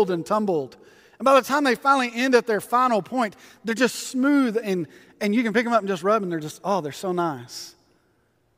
and tumbled. And by the time they finally end at their final point, they're just smooth and, and you can pick them up and just rub them. They're just, oh, they're so nice.